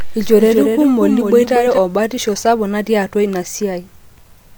ilchorueti kumot liboitare o batishu sapuk natii atua inasiai